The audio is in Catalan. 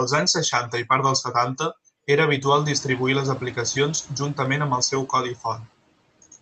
els anys seixanta i part dels setanta era habitual distribuir les aplicacions juntament amb el seu codi font.